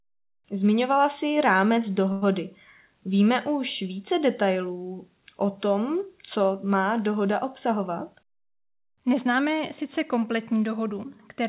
Zmiňovala si rámec dohody. Víme už více detailů o tom, co má dohoda obsahovat? Neznáme sice kompletní dohodu, která